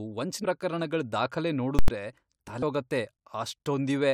ವಂಚ್ನೆ ಪ್ರಕರಣಗಳ್ ದಾಖಲೆ ನೋಡುದ್ರೆ ತಲೆ ಕೆಟ್ಟೋಗತ್ತೆ, ಅಷ್ಟೊಂದಿವೆ.